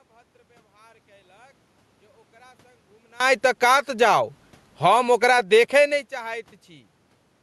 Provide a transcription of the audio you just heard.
अभद्र व्यवहार कयलक जे ओकरा सङ्ग घुमनाय तऽ कात जाओ, हम ओकरा देखय नहि चाहैत छी।